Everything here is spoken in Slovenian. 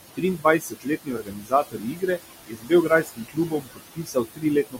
Triindvajsetletni organizator igre je z beograjskim klubom podpisal triletno